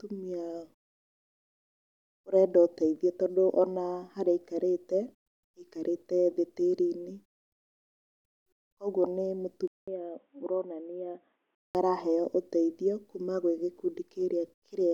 mũtumia ũrenda ũteithio, tondũ ona harĩa aikarite aikarĩte thĩ tĩri-inĩ. Ũguo nĩ mũtumia aronania nĩ araheyo ũteithio kũma gwĩ gĩkundi kĩrĩa